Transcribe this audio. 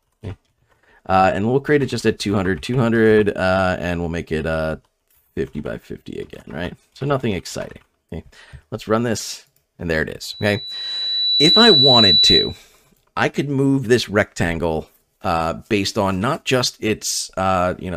uh, and we'll create it just at 200, 200, uh, and we'll make it uh, 50 by 50 again, right? So nothing exciting. Okay. Let's run this. And there it is. Okay. If I wanted to, I could move this rectangle uh, based on not just its uh, you